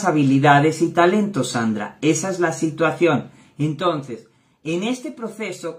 habilidades y talentos, Sandra. Esa es la situación. Entonces, en este proceso